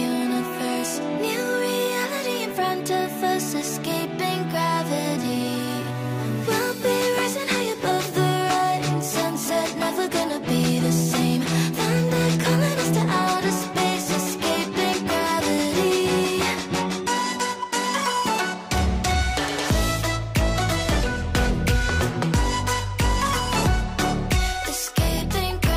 universe New reality in front of us Escaping